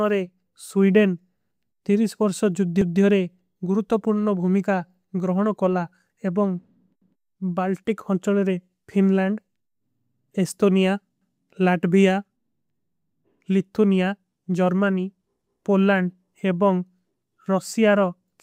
ସ୍ଵୀଡେନ ତୀରିଶପର୍ଶ ଜୁଧ୍ଯରେ। ଗୁରୁତ ପୁର୍ଣ ଭୁମିକା ଗରହନୋ କଲା ଏବଂଗ ବାଲ୍ଟିକ ହଂଚଲେରେ। Finland, Estonia, Latvia, Lithuania, Germany. Poland ଏବଂଗ ରୋସିଯାରୋ